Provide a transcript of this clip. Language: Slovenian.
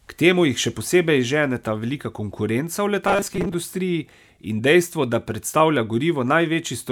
K temu jih še posebej ženeta velika konkurenca v letalski industriji in dejstvo, da predstavlja gorivo največji